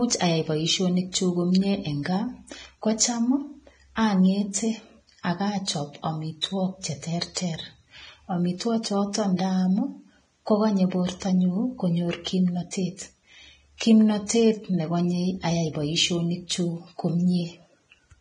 ayai boisionikyuk komie eng kaa, kocham angete ak achop amitwogche terter. Amitwogchoton ndaa ii kogonye bortonyu kogon kimnatet. Kimnatet ne gonyei ayai boisionik kyuk.